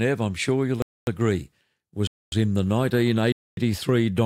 Nev, I'm sure you'll agree, was in the 1983